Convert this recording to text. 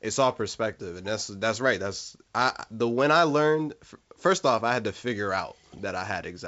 it's all perspective, and that's that's right. That's I the when I learned. First off, I had to figure out that I had